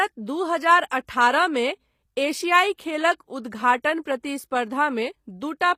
दू हजार अठारहमे एशियाइ खेलक उद्घाटन प्रतिस्पर्धामे दूटा